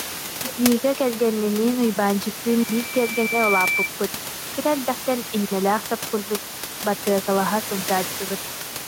Вика кэргэниниин Уйбаанчыктыын биир тиэргэҥҥэ улааппыппыт, кыра эрдэхтэн иннэлээх сап курдук батыаккалаһа сылдьааччыбыт